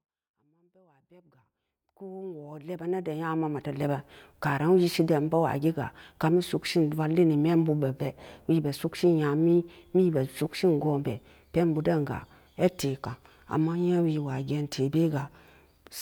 amma e bee wa beb ga ko woo leb beenen da nyaka maa ma tee leben karan isi den a bewa gee ga kami soksen valle e mii hupee wee bee soksen nya mii, mii bee soksen kong pee pen boo den gaa ai tee kam amma e yen wee wa ga'an teebe ga